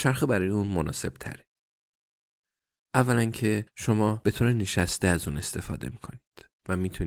دوچرخه برای اون مناسب تره اولا که شما به طور نشسته از اون استفاده میکنید و میتونید